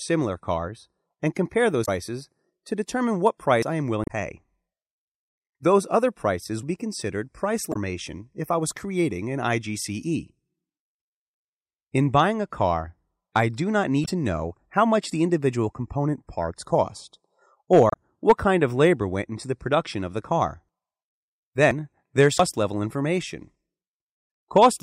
similar cars, and compare those prices to determine what price I am willing pay. Those other prices be considered price information if I was creating an IGCE. In buying a car, I do not need to know how much the individual component parts cost, or what kind of labor went into the production of the car. Then, there's cost level information. Cost